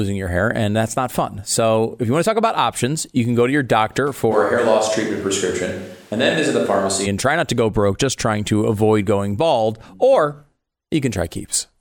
losing your hair, and that's not fun. So, if you want to talk about options, you can go to your doctor for a hair loss treatment prescription and then visit the pharmacy and try not to go broke just trying to avoid going bald. Or you can try Keeps.